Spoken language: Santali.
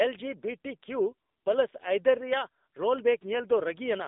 L G B T Q + ᱟᱹᱭᱫᱟᱹᱨ ᱨᱮᱭᱟᱜ ᱨᱳᱞᱵᱮᱹᱠ ᱧᱮᱞ ᱫᱚ ᱨᱟᱹᱜᱤᱭᱟᱱᱟᱜ ᱾